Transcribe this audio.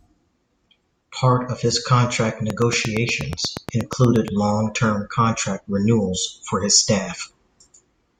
Part of his contract negotiations included long-term contract renewals for his staff.